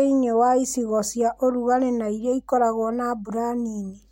thĩiniĩ wa icigo cia ũrugarĩ na irĩa ikoragwo na mbura nini.